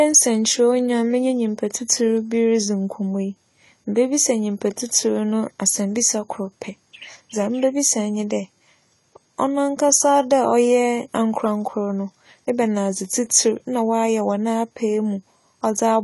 nsɛnkyerɛwnyi a menye nyimpa tsitsir bi ridzi nkͻmbͻ yi, mebebisa nyimpa tsitsir no asɛmbisa kor pɛ. Dza mebebisa nye dɛ, ͻno ankasa dɛ ͻyɛ ankorankor no, ebɛn adze tsitsir na ͻayɛ no wͻ n'apaamu ͻdze